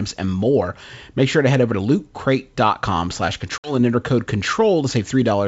and more. Make sure to head over to lootcrate.com slash control and enter code control to save $3